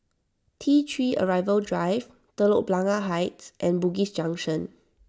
T three Arrival Drive Telok Blangah Heights and Bugis Junction